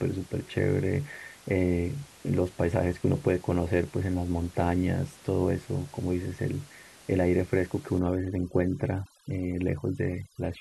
súper chévere. Eh, los paisajes que uno puede conocer pues en las montañas, todo eso, como dices, el, el aire fresco que uno a veces encuentra eh, lejos de la